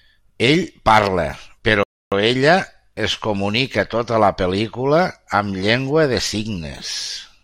Ell parla, però ella es comunica tota la pel·lícula amb llengua de signes.